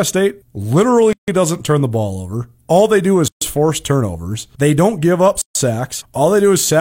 State literally doesn't turn the ball over. All they do is force turnovers. They don't give up sacks. All they do is sack